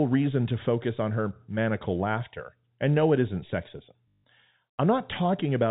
reason to focus on her maniacal laughter, and no, it isn't sexism. I'm not talking about